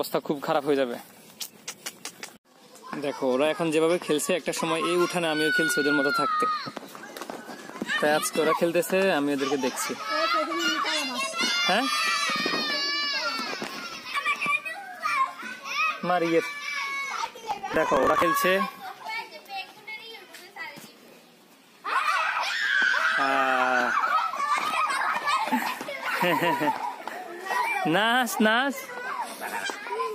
অবস্থা খুব খারাপ হয়ে যাবে দেখো ওরা এখন যেভাবে খেলছে একটা সময় এই উঠানে আমিও খেলছি ওদের মতো থাকতে তাই আজকে ওরা খেলতেছে আমি ওদেরকে দেখছি হ্যাঁ মারিয়ে দেখো ওরা খেলছে নাচ নাচ